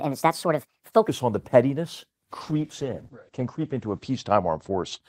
and it's that sort of focus on the pettiness creeps in, right. can creep into a peacetime armed force.